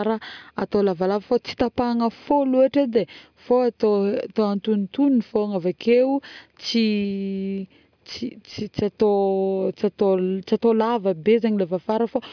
atao lavalava fô tsy tapahagna fohy lôtry e edy fô atao atognotognony fogna avekeo tsy tsy tsy atao,, tsy atao, tsy atao lava be le ava afara